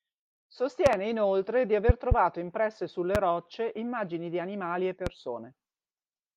Sostiene inoltre di aver trovato impresse sulle rocce immagini di animali e persone.